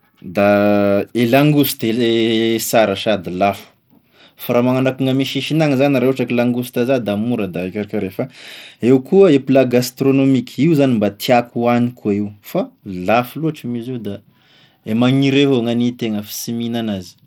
da e langouste e sara sady lafo, f'raha magnano akoa ame sisiny agny zany raha ohatra ka hoe langouste za da mora da everiko eo refa, eo koa i plat gastronomique, io zany mba tiàko hoagny koa io fa da lafo loatra moa izy io, da fa da e magniry avao gnany tena fa sy mihina an'azy.